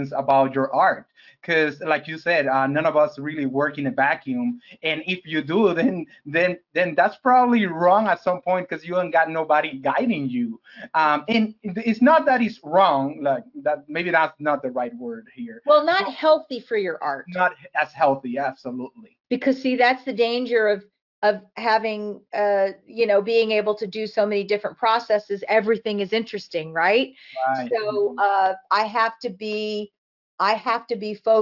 about your art. Because like you said, uh, none of us really work in a vacuum. And if you do, then then then that's probably wrong at some point because you ain't got nobody guiding you. Um, and it's not that it's wrong, like that maybe that's not the right word here. Well, not healthy for your art. Not as healthy, absolutely because see that's the danger of of having uh you know being able to do so many different processes everything is interesting right, right. so mm-hmm. uh i have to be i have to be